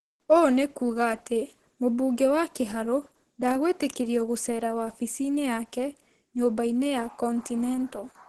Ũũ nĩ kuga atĩ mũmbunge wa Kĩharũ ndagwĩtĩkĩrio gũceera wabici-inĩ yake nyũmba-inĩ ya continental.